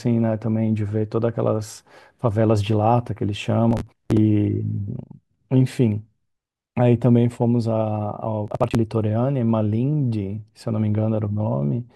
assim, né, também de ver todas aquelas favelas de lata que eles chamam e, enfim... Aí também fomos à, ao- à parte litorânea, Malindi, se eu não me engano era o nome,